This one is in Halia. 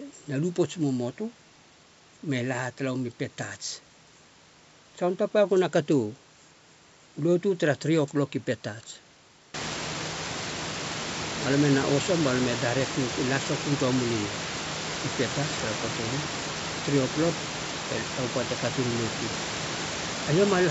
ena lu poutsem u matu me la talauam i petats. john taufa ega na kato u lotu tara three oklok i petats, balam ena osam be la sokun toa mula i petats tara poata eni, three oklok be taufa te katena u lotu. Alia u ma la